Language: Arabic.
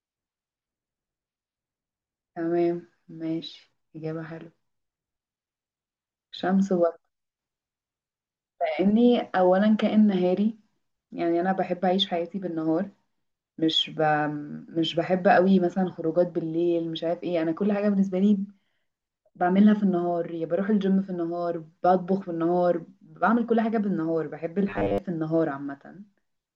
تمام ماشي اجابة حلوة شمس ولا لاني اولا كائن نهاري يعني انا بحب اعيش حياتي بالنهار مش ب... مش بحب قوي مثلا خروجات بالليل مش عارف ايه انا كل حاجة بالنسبة لي بعملها في النهار يا بروح الجيم في النهار بطبخ في النهار بعمل كل حاجة بالنهار بحب الحياة في النهار عامة